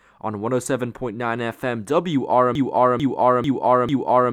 on 107.9 FM WRML you're